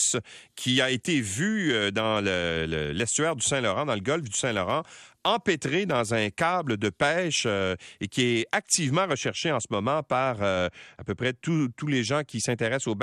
qui a été vu euh, dans l'estuaire du Saint-Laurent, dans le golfe du Saint-Laurent, empêtré dans un câble de pêche euh, et qui est activement recherché en ce moment par euh, à peu près tous les gens qui s'intéressent aux